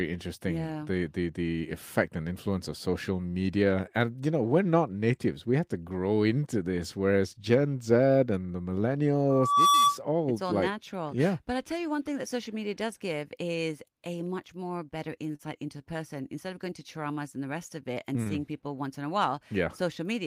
interesting. Yeah. The, the the effect and influence of social media, and you know, we're not natives; we have to grow into this. Whereas Gen Z and the millennials, this is all it's all like, natural. Yeah. But I tell you one thing that social media does give is a much more better insight into the person instead of going to ceramahs and the rest of it and mm. seeing people once in a while. Yeah. Social media